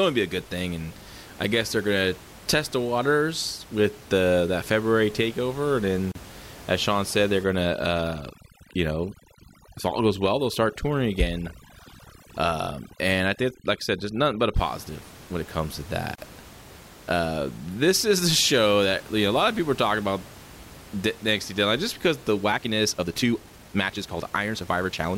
going to be a good thing. And I guess they're going to test the waters with the that February takeover. And then, as Shawn said, they're going to, uh, you know, if all goes well, they'll start touring again. Um, and I think, like I said, just nothing but a positive when it comes to that. Uh, this is the show that you know a lot of people are talking about D- NXT Deadline just because the wackiness of the two matches called Iron Survivor Challenge